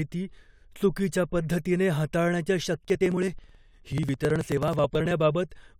माहिती चुकीच्या पद्धतीने हाताळण्याच्या शक्यतेमुळे, ही वितरण सेवा वापरण्याबाबत